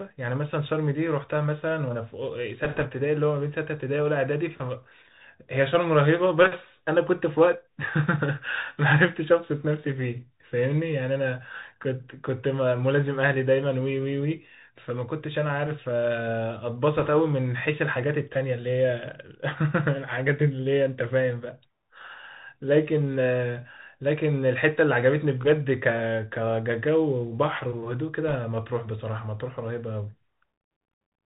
يعني مثلا شرم دي رحتها مثلا وانا في أو- سته ابتدائي اللي هو ما بين سته ابتدائي واولى اعدادي هي شرم رهيبة بس أنا كنت في وقت ما عرفتش أبسط نفسي فيه فاهمني يعني أنا كنت كنت م- ملازم أهلي دايما وي وي وي فما كنتش أنا عارف آه، أتبسط أوي من حيث الحاجات التانية اللي هي الحاجات اللي هي أنت فاهم بقى لكن آه، لكن الحتة اللي عجبتني بجد ك كجو وبحر وهدوء كده مطروح بصراحة مطروح رهيبة أوي